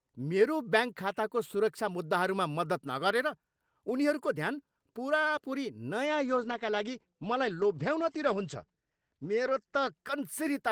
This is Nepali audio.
मेरो ब्याङ्क खाताको सुरक्षा मुद्दाहरूमा मद्दत नगरेर उनीहरूको ध्यान पुरापुरी नयाँ योजनाका लागि मलाई लोभ्याउनतिर हुन्छ। मेरो त कन्सिरी